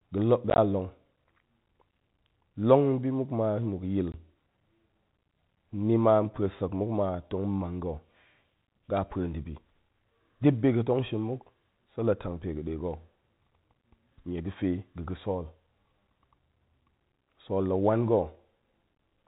ga̱long, ga̱ a long. long bimuk ma muk yil, nima pue sek muk ma tong mang ga̱ ƙa pue ndibi. dip bi ga̱ tong shin muk, se la tang pe ga̱ ɗe ga̱ nie ga̱fe ga̱ ga̱ sool. sool la wan ga̱,